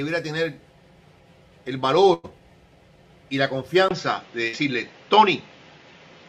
debería tener el valor y la confianza de decirle, Tony, hasta